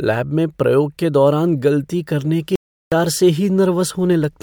lab में प्रयोग के दौरान गलती करने के विचार से ही नर्वस होने लगता